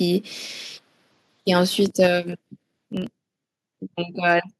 qui, et ensuite. euh, mm, donc, euh,